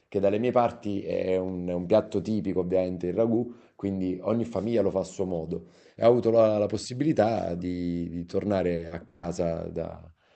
che dalle mie parti è un, è un piatto tipico ovviamente il ragù, quindi ogni famiglia lo fa a suo modo e ho avuto la, la possibilità di, di tornare a casa da,